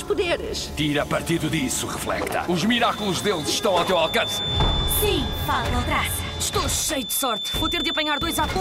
poderes. Tira partido disso, Reflecta. Os Miraculous deles estão ao teu alcance. Sim, fala, traça. Estou cheio de sorte. Vou ter de apanhar dois akumas